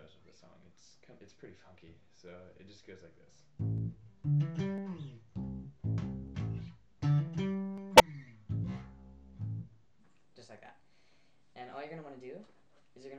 knows of the song. It's, it's pretty funky, so it just goes like this. like that. And all you're going to want to do is you're going